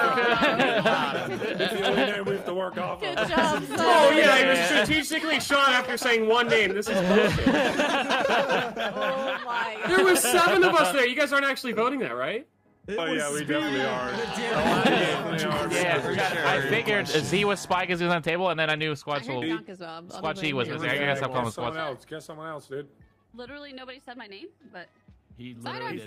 job. It's we have to work off Good job, son. Oh yeah, he was strategically shot after saying one name. This is bullshit. oh my. There was seven of us there. You guys aren't actually voting that, right? It oh yeah, we definitely are. Oh, oh yeah, I figured Z was Spy because he was on the table, and then I knew Squatch. I Squatch E was. I guess I'm calling Squatch. Someone else. Guess someone else, dude literally nobody said my name, but he literally he